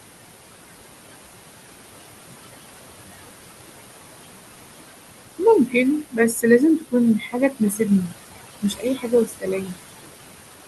ممكن بس لازم تكون حاجة تناسبني مش أي حاجة والسلام